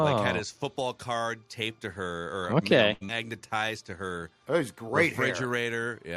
Like had oh. his football card taped to her or okay. magnetized to her. That was great refrigerator. Hair.